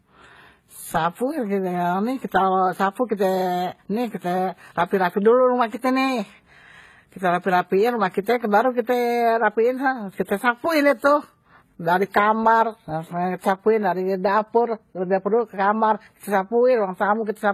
Sapu kite ini kalo sapu kite rapih rapihin dulu rumah kite nih, kite rapih rapihin rumah kite baru kite baru kite sapuin dah tuh dari kamar langsung kite sapuin dari dapur, dari dapur dulu ke kamar, ruang tamu kite